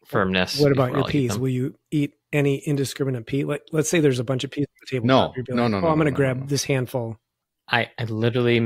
firmness. What about your peas? Will you eat any indiscriminate pea? Like, let's say there's a bunch of peas on the table. No, no, like, no, no. Oh, no, I'm going to no, grab no. this handful. I, I literally